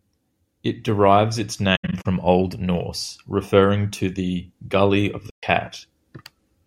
It derives its name from Old Norse, referring to the 'gully of the cat'.